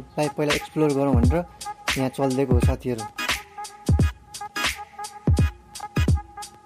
ठाउँलाई पहिला एक्सप्लोर गरौँ भनेर यहाँ चलिदिएको हो साथीहरू